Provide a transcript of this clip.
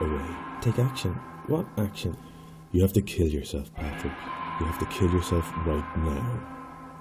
away. Take action? What action? You have to kill yourself, Patrick. You have to kill yourself right now.